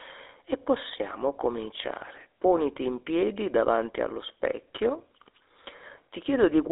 e possiamo cominciare. Poniti in piedi davanti allo specchio ti chiedo di